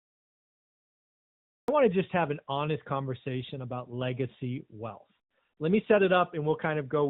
want to just have an honest conversation about legacy wealth. Let me set it up, and we'll kind of go